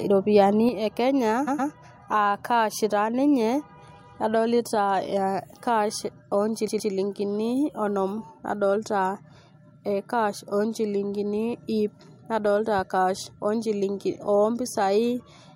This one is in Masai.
iropiyiani e Kenya aa cash taa ninye, adolita cash oonchilingini onom, adolita cash oonchilingini iip, adolita cash ompisai